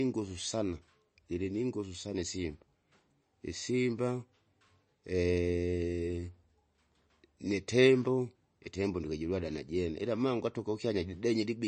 jiriningusu sana, jiliningusu sana isimba, Isimba nitembo, itembo ndukujidwada najene ila amango atukukyaja jidenyire